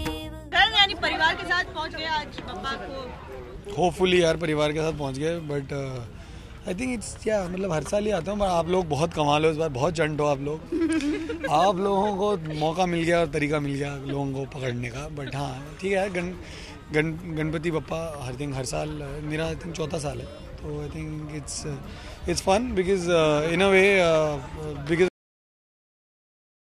पहुंच गया आज पापा को होपफुली यार परिवार के साथ पहुंच गए बट आई थिंक इट्स क्या मतलब हर साल ही आता हूँ पर आप लोग बहुत कमा लो इस बार बहुत चंट हो आप लोग आप लोगों को मौका मिल गया और तरीका मिल गया लोगों को पकड़ने का बट हाँ ठीक है गण गण गणपति पप्पा हर थिंक हर साल मेरा आई थिंक चौथा साल है तो I think it's it's fun because in a way because